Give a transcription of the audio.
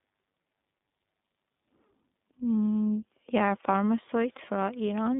Jeg er farmasøyt fra Iran.